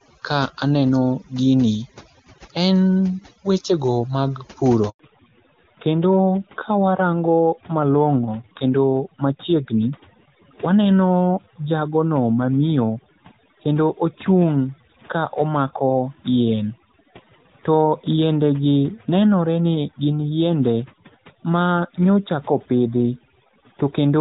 ka aneno gini, en wechego mag puro, kendo kawarango malong'o kendo machiegni, waneno jagono mamiyo kendo ochung' ka omako yien, to yiendegi nenore ni gin yiende ma nyocha kopidhi, to kendo